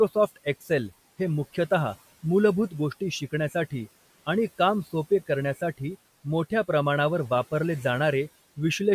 Microsoft Excel हे मुख्यतः मूलभूत गोष्टी शिकण्यासाठी आणि काम सोपे करण्यासाठी मोठ्या प्रमाणावर वापरले जाणारे विश्लेषण